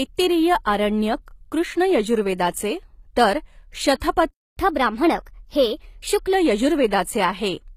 तैत्तिरीय आरण्यक कृष्ण यजुर्वेदाचे तर शथपथ ब्राह्मणक हे शुक्ल यजुर्वेदाचे आहे.